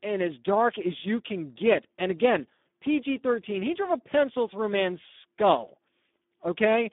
and as dark as you can get. And again, PG 13, he drove a pencil through a man's skull. Okay?